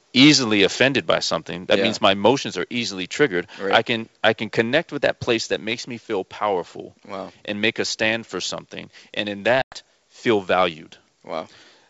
easily offended by something that yeah. means my emotions are easily triggered right. i can i can connect with that place that makes me feel powerful wow. and make a stand for something and in that feel valued wow